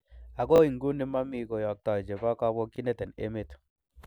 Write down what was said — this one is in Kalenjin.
Agoi nguni, momi koyoktoi chebo kobokyinet en emet.